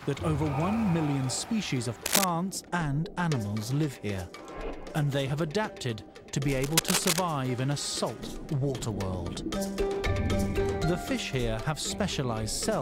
that over one million species of plants and animals live here, and they have adapted to be able to survive in a salt water world. The fish here have specialised